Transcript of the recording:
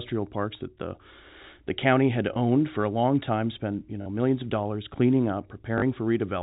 industrial parks that the, the county had owned for a long time, spent you know millions of dollars cleaning up, preparing for redevelopment.